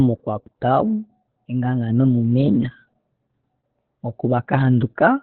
okobuthabu ingabya nganimumiya ngokobakahandika